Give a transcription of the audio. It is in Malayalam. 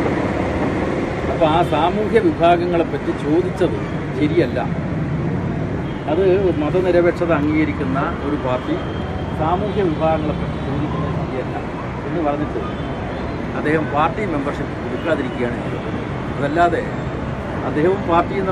അപ്പോൾ ആ സാമൂഹ്യ വിഭാഗങ്ങളെ പറ്റി ചോദിച്ചത് ശരിയല്ല അത് മതനിരപേക്ഷത അംഗീകരിക്കുന്ന ഒരു പാർട്ടി സാമൂഹ്യ വിഭാഗങ്ങളെ പറ്റി ചോദിക്കുന്നത് ശരിയല്ല എന്ന് പറഞ്ഞിട്ട് അദ്ദേഹം പാർട്ടി മെമ്പർഷിപ്പ് കൊടുക്കാതിരിക്കുകയാണ് ചെയ്തത് അതല്ലാതെ അദ്ദേഹവും പാർട്ടിയും